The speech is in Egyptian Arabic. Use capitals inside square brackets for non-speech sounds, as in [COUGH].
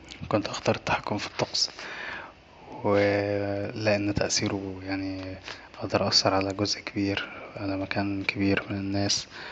كنت هختار التحكم في الطقس و [HESITATION] لأنه تأثيره يعني أقدر أأثر على جزء كبير على مكان كبير من الناس